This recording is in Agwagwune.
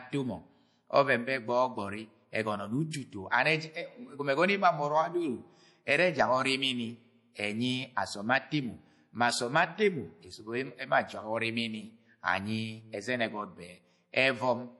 ato mọ. Ọvẹn bẹ gbọgbọri ẹgọnọ ni ututo. Ẹgọmọ ẹgọnọ yẹ emo amama ọrọk adoro, ẹrẹ ẹjak ọrimin ẹnyi asọm bẹ ato amo, ma asọm bẹ ato emo ara anọng ajak ọrimini anyi ẹzẹnẹ ẹgot bẹ. Ẹvọm